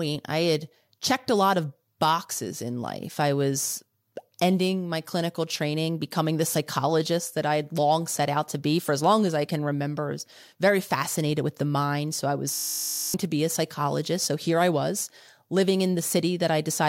I had checked a lot of boxes in life. I was ending my clinical training, becoming the psychologist that I had long set out to be for as long as I can remember. I was very fascinated with the mind. So I was to be a psychologist. So here I was living in the city that I decided